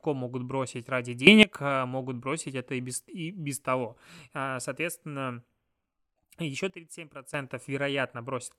могут бросить ради денег, а, могут бросить это и без, и без того. А, соответственно, еще 37% вероятно бросит